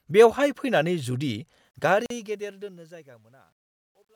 बेवहाय फैनानै जुदि गारि गेदेर दोन्नो जायगा मोना, अब्ला